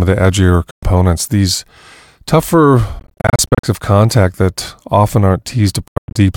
of the edgier components these tougher aspects of contact that often aren't teased apart deeply